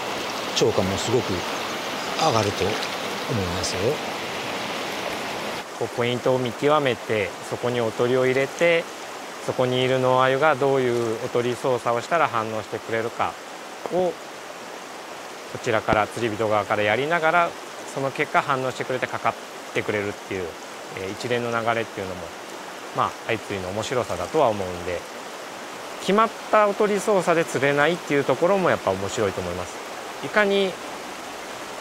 超過もすごく上がると思いますよ。こうポイントを見極めてそこにおとりを入れてそこにいるノアユがどういうおとり操作をしたら反応してくれるかをこちらから釣り人側からやりながらその結果反応してくれてかかってくれるっていう、えー、一連の流れっていうのもまあ相釣りの面白さだとは思うんで決まったおとり操作で釣れないっていうところもやっぱ面白いと思います。いかに